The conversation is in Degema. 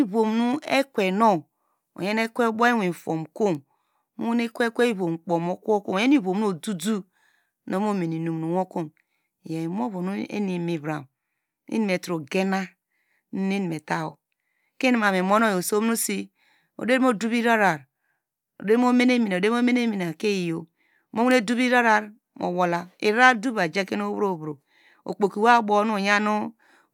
ivom nu mu wakweke ivom kpo, oyan ivom nu ododo muyan nuwoko, enime tro gena nu meta, koinumamu mimo oyl osunusi, oderi mu dov irara oderimumena, oderi momene mine mowene dov irara mowola, irara dova ijukena owevro owevro, okpoki wo abon nu oyan